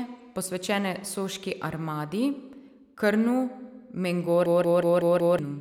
posvečene soški armadi, Krnu, Mengoram Tolminu.